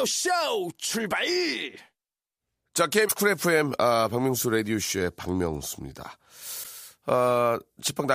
쇼 출발! 자, KBS 쿨 FM, 아, 박명수 라디오 쇼의 박명수입니다. 아, 지방